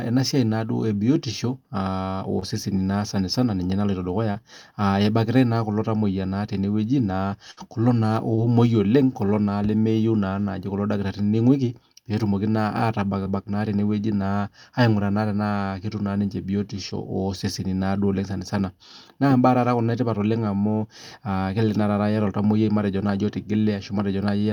enasiai ebiotiosho oo seseni sanisani naloito dukuya ebakitai naa kulo tamuoyia naa tenewueji kulo naa omuoi oleng kulo naa lemeyieu kulo dakitarini ninguiki petumoki naa atabak tenewueji aing'uraa tenaa ketum naa niche biotisho oseseni naaduo sanisana naa mbaa etipat taata Kuna amu kelelek eyata olntamuoyiai otamuoyia oleng ashu olotigile